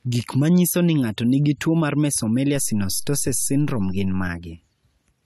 Gik manyiso ni ng'ato nigi tuwo mar Mesomelia synostoses syndrome gin mage?